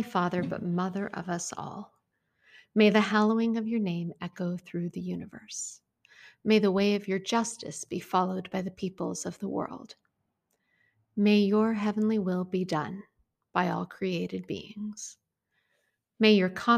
Father, but Mother of us all, may the hallowing of your name echo through the universe. May the way of your justice be followed by the peoples of the world. May your heavenly will be done by all created beings May your